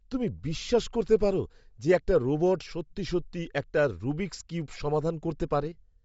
তুমি বিশ্বাস করতে পারো যে, একটা রোবট সত্যি সত্যি একটা রুবিকস্ কিউব সমাধান করতে পারে?